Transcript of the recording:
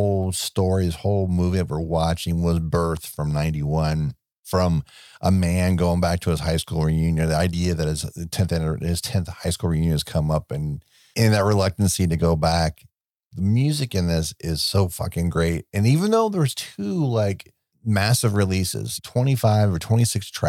whole story, this whole movie that we're watching was birthed from 91 from a man going back to his high school reunion. The idea that his 10th, his 10th high school reunion has come up and, and that reluctancy to go back. The music in this is so fucking great. And even though there's two like massive releases 25 or 26